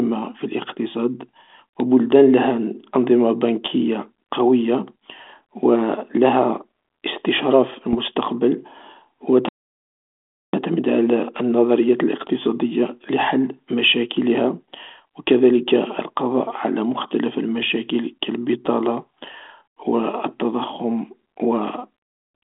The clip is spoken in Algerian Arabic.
في الإقتصاد و بلدان لها أنظمة بنكية قوية و لها إسشراف المستقبل و تعتمد على النضريات الإقتصادية لحل مشاكلها و كذلك القضاء على مختلف المشاكل كالبطالة و التضخم و